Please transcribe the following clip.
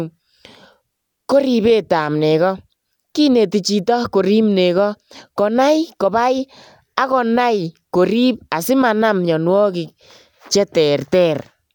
ko ribetab nekoo, kineti chito korib nekoo konai kobai ak konai korib asimanam mionwokik cheterter.